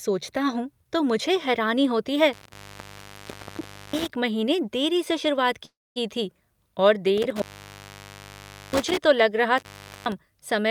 सोचता हूँ तो मुझे हैरानी होती है एक महीने देरी से शुरुआत की थी और देर तो लग रहा समय